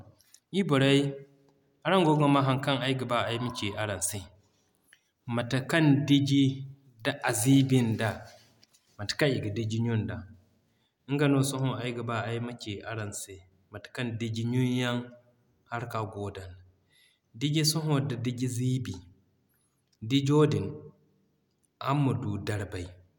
ii borey araŋ goo ga ma haŋ kaŋ ay ga ba ay ma ci araŋ se mate kaŋ Diji d'a ziibi nda. Mate kaŋ i ga Diji ɲun da nga no sohõ ay ga ba ay ma ci araŋ se mate kaŋ Diji ɲun yaŋ haraka goo da. Diji sohõ da Diji ziibi, dijo din araŋ ma du Darbay,